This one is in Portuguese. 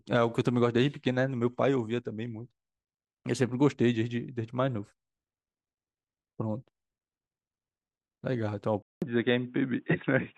é o que eu também gosto desde pequeno, né? No Meu pai eu ouvia também muito. Eu sempre gostei desde, desde mais novo. Pronto, legal. Então, para de dizer que é MPB.